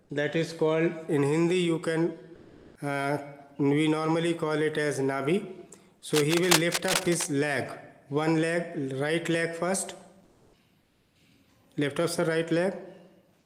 That is called in Hindi you can uh, we normally call it as nabi. So he will lift up his leg. One leg, right leg first. Lift up the right leg